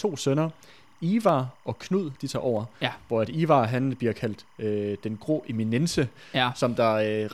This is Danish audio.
to sønner, Ivar og Knud, de tager over. Ja. Hvor at Ivar, han bliver kaldt øh, den grå eminence, ja. som der øh,